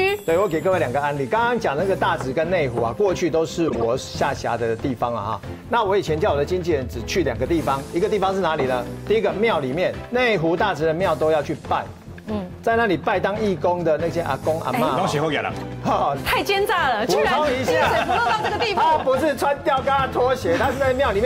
虚。对，我给各位两个案例。刚刚讲那个大直跟内湖啊，过去都是我下辖的地方啊。哈。那我以前叫我的经纪人只去两个地方，一个地方是哪里呢？第一个庙里面，内湖、大直的庙都要去拜。嗯，在那里拜当义工的那些阿公阿妈。太奸诈了，居然。穿掉嘎拖鞋，他是在庙里